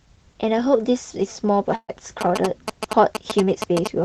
and I hope this is small perhaps crowded hot humid space we will find